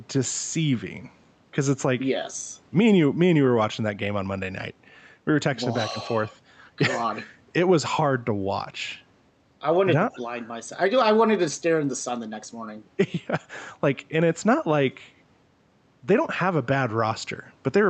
deceiving because it's like yes, me and you, me and you were watching that game on Monday night. We were texting Whoa, back and oh, forth. God, it was hard to watch. I wanted not, to blind myself. I do. I wanted to stare in the sun the next morning. Yeah, like, and it's not like they don't have a bad roster, but they were